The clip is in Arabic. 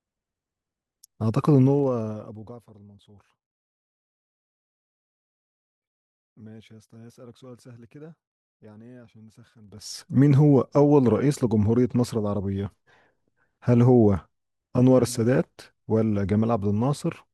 اعتقد ان هو ابو جعفر المنصور ماشي يا اسطى هسألك سؤال سهل كده يعني ايه عشان نسخن بس مين هو أول رئيس لجمهورية مصر العربية هل هو أنور السادات ولا جمال عبد الناصر